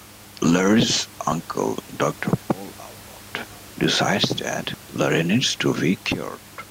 Larry's uncle, Doctor Paul Abbot, decides that Larry needs to be cured.